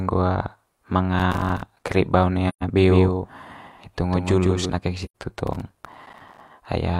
nggo manga kreba one beo hitu ngo julu's nakeng situ tong, ai